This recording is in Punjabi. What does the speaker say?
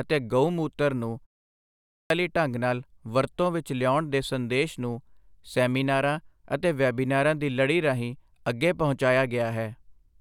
ਅਤੇ ਗਊ ਮੂਤਰ ਨੂੰ ਢੰਗ ਨਾਲ ਵਰਤੋਂ ਵਿਚ ਲਿਆਉਣ ਦੇ ਸੰਦੇਸ਼ ਨੂੰ ਸੈਮੀਨਾਰਾਂ ਅਤੇ ਵੈਬੀਨਾਰਾਂ ਦੀ ਲਡ਼ੀ ਰਾਹੀਂ ਅੱਗੇ ਪਹੁੰਚਾਇਆ ਗਿਆ ਹੈ।